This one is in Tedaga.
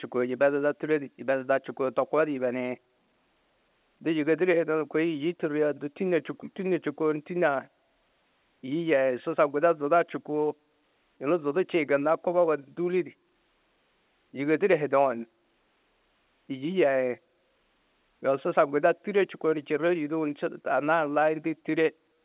čûkoo yibeduda tûre du yibeduda čûkoo to koo di yibeniĩ. Du yûgodure hiduũ ni kôi yî tûria du tînne čûku. Tînne čûkoo ni tînne-ã yî yeĩ susa guda zuda čûkoo, yunu zudu čîĩ gunna kubogo di dûli du yûgodure hiduũ ni yî yeĩ yoo susa guda tûre čûkoo ni čirri hi yûduũ ni anna-ã layindi tûre.